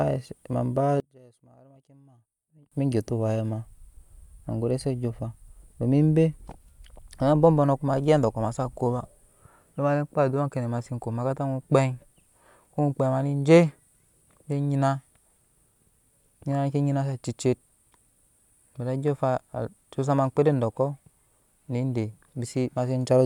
ba ejss ma hari make ma se make ma ma geta owaec m ma gode ze andyɔɔŋfan don abɔbɔno agyɛp edɔkɔ sa koba ama ema se kpaa aduwa jema se ko omakaranta onyi kpei ma kpaa ne je nyina nyina nama ke kpaa ne nyina se acece domi ondyɔɔŋfan ocucu sama omŋkpede dɔɔkɔ ne nyine ema se jana